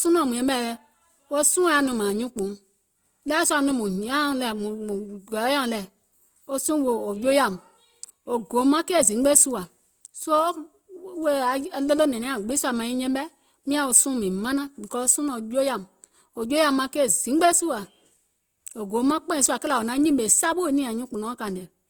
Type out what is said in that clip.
sunɔ̀ɔŋ mùŋ yɛmɛ̀ yɛi, wo suùŋ yaȧ nɔŋ mȧȧŋ nyuùnkpùuŋ, ɗeweɛ̀ sua nɔŋ mùŋ gɔɔyɛ̀uŋ yɛi nɔŋ wò joeyȧùm, wò gòùm maŋ keì zimgbe sùȧ, maŋ ɗolònɛ̀ŋ maŋ gbiŋ sùȧ maŋ yɛmɛ̀, miȧŋ wo suùŋ mìŋ manaŋ, wo sunɔ̀ɔŋ joeyȧùm, wò joeyȧùm maŋ keì zimgbe sùȧ, wò gòùm maŋ kpɛ̀ɛŋ zimgbe sùȧ kìlȧ wò naŋ nyìmè saɓù e nìȧŋ nyuùnkpùnɔɔ̀ŋ kȧìŋ nɛ,